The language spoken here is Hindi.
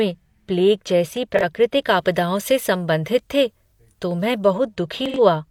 में प्लेग जैसी प्राकृतिक आपदाओं से संबंधित थे तो मैं बहुत दुखी हुआ।